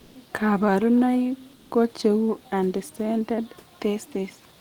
Kabarunaik ko cheuu undescended testes